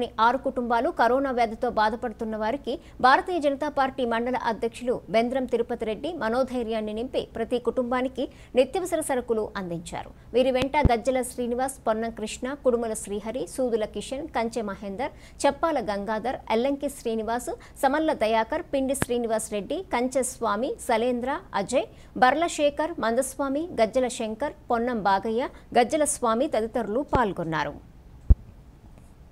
ఆరు కుటుంబాలు కరోనా వ్యాధితో బాధపడుతున్న వారికి భారతీయ జనతా పార్టీ మండల అధ్యక్షులు బెంద్రం తిరుపతి రెడ్డి మనోధైర్యాన్ని నింపి ప్రతి కుటుంబానికి నిత్యవసర సరుకులు అందించారు వీరి వెంట గజ్జల శ్రీనివాస్ పొన్నం కృష్ణ కుడుమల శ్రీహరి సూదుల కిషన్ కంచె మహేందర్ చెప్పాల గంగాధర్ ఎల్లంకి శ్రీనివాస్ సమల్ల దయాకర్ పిండి శ్రీనివాస్ రెడ్డి కంచె స్వామి సలేంద్ర అజయ్ బర్ల శేఖర్ మందస్వామి గజ్జల శంకర్ పొన్నం బాగయ్య గజ్జల స్వామి తదితరులు పాల్గొన్నారు